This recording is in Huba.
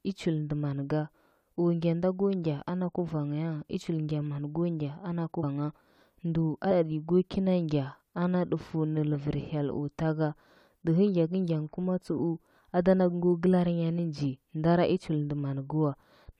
ku chulndɚ manɚ ga? O ngya nda go ngya ana guvang yangya mani go ngya ana guvangha? Ndu aɗaɗi go kuna ngye ana dufu nɚ lɚrɚr hyel o taga dɚhɚ ngyagɚngyan kuma tsuu ada nagɚ nga glarɚnyanɚ nji ɚndara chul ndɚmangɚ wa